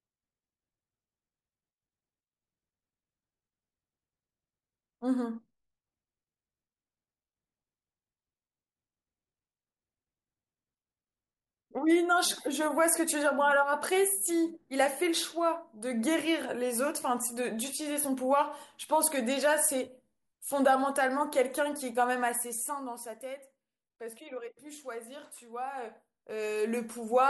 Mhm. Oui, non, je, je vois ce que tu veux dire. Bon, alors après, si il a fait le choix de guérir les autres, enfin, si de- d'utiliser son pouvoir, je pense que déjà, c'est fondamentalement quelqu'un qui est quand même assez sain dans sa tête, parce qu'il aurait pu choisir, tu vois, euh, euh, le pouvoir